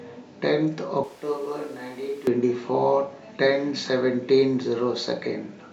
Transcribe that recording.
tenth October nineteen twenty four ten seventeen Zero Second